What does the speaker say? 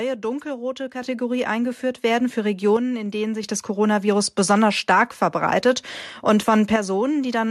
dunkelrote Kategorie eingeführt werden für Regionen, in denen sich das Coronavirus besonders stark verbreitet. Und von Personen, die dann